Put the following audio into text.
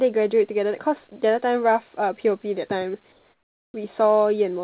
they graduate together cause their time Ralph uh P_O_P that time we saw Yan-Wen